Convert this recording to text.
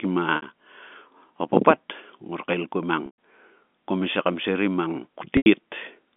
kima o papat ngor kael kuo mang. Kome sei kam sirei kam serei mang ktuet.